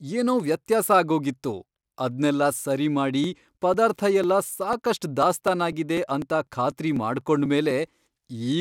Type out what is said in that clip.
ಏನೋ ವ್ಯತ್ಯಾಸ ಆಗೋಗಿತ್ತು, ಅದ್ನೆಲ್ಲ ಸರಿ ಮಾಡಿ ಪದಾರ್ಥಯೆಲ್ಲ ಸಾಕಷ್ಟ್ ದಾಸ್ತಾನಾಗಿದೆ ಅಂತ ಖಾತ್ರಿ ಮಾಡ್ಕೊಂಡ್ಮೇಲೆ